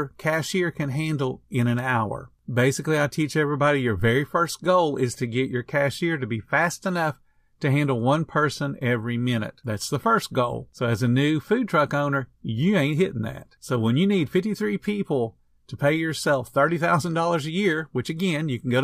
cashier can handle in an hour. Basically, I teach everybody your very first goal is to get your cashier to be fast enough to handle one person every minute. That's the first goal. So as a new food truck owner, you ain't hitting that. So when you need 53 people to pay yourself $30,000 a year, which again, you can go to